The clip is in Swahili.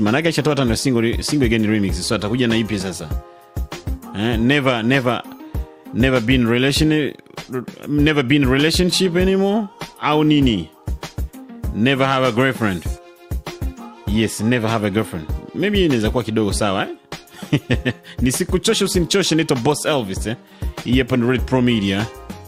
maanake ashatoa na single, single again remix so atakuja na ipi sasa eh, never never never been relation never been relationship anymore au nini never have a girlfriend yes never have a girlfriend maybe inaweza kuwa kidogo sawa eh? nisikuchoshe usinichoshe naitwa boss elvis eh? hii hapa ni red pro media